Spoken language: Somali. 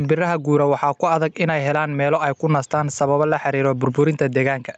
Shimbiraha guura waxaa ku adag inay helaan meelo ay ku nastaan sabab la xiriirta burburinta deegaanka.